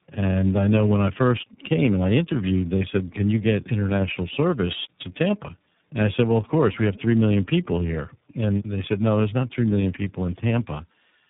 And I know when I first came and I interviewed, they said, Can you get international service to Tampa? And I said, Well, of course, we have 3 million people here. And they said, No, there's not 3 million people in Tampa.